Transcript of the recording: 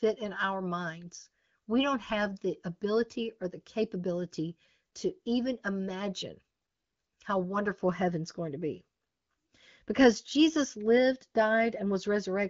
in our minds. We don't have the ability or the capability to even imagine how wonderful heaven's going to be. Because Jesus lived, died, and was resurrected,